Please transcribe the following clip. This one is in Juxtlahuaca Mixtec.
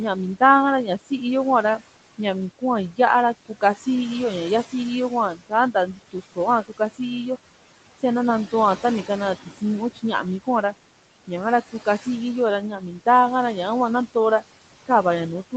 ñámi ntaa ka´ra ña sii yo kua´ra ñámi kua´n ya´a ha´ra kuu kaasi i´iyo a ña yasi i´i yo hua san´ta ntitu soó´a kuu kasi i´i yo siana nanto´a tani ka´na tisi ñuu tyii ñámi kua´ra ñaka ra kuu kasi i´i yo a´ra ñámi ndaa hua nantoora ka´va ña nùù